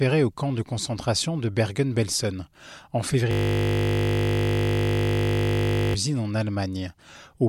au camp de concentration de Bergen-Belsen. En février usine en Allemagne. Au